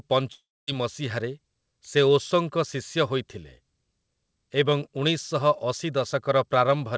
ପଞ୍ଚସ୍ତରୀ ମସିହାରେ ସେ ଓଶୋଙ୍କ ଶିଷ୍ୟ ହୋଇଥିଲେ ଏବଂ ଉଣେଇଶ ଶହ ଅଶୀ ଦଶକର ପ୍ରାରମ୍ଭରେ